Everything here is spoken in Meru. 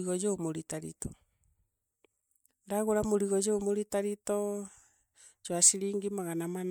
jumuritarito. Ndagura murigo jumuritarito, uwa ciringi Magana